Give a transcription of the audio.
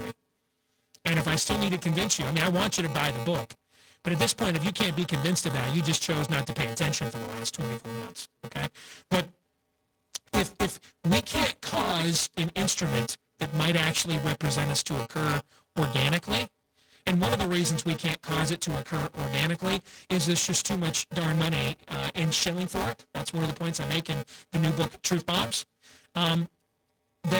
And if I still need to convince you, I mean, I want you to buy the book. But at this point, if you can't be convinced of that, you just chose not to pay attention for the last 24 months. Okay. But if, if we can't cause an instrument that might actually represent us to occur organically, and one of the reasons we can't cause it to occur organically is there's just too much darn money uh, in shilling for it. That's one of the points I make in the new book, Truth Bombs. Um,